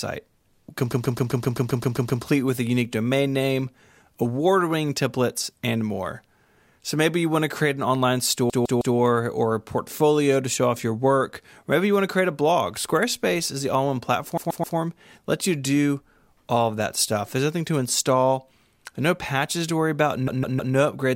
complete with a unique domain name, award winning templates, and more. So maybe you want to create an online store or a portfolio to show off your work. maybe you want to create a blog. Squarespace is the all-in platform, lets you do all of that stuff. There's nothing to install, no patches to worry about, no upgrades